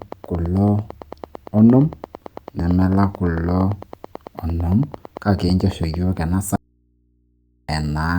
kulo onom nemelak kulo onom kake inchosho iyiok ena sashata enaang